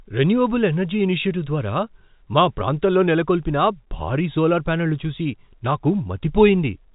Renewable energy initiative ద్వారా మా ప్రాంతంలో నెలకొల్పిన భారీ సోలార్ ప్యానెళ్లు చూసి నాకు మతిపోయింది.